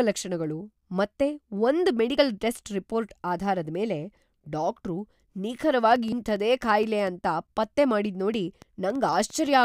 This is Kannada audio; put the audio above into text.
ರೋಗಲಕ್ಷಣಗಳು ಮತ್ತೆ ಒಂದ್ ಮೆಡಿಕಲ್‌ ಟೆಸ್ಟ್ ರಿಪೋರ್ಟ್ ಆಧಾರದ್ಮೇಲೆ ಡಾಕ್ಟ್ರು ನಿಖರವಾಗ್ ಇಂಥದೇ ಕಾಯಿಲೆ ಅಂತ ಪತ್ತೆಮಾಡಿದ್ನೋಡಿ ನಂಗ್ ಆಶ್ಚರ್ಯ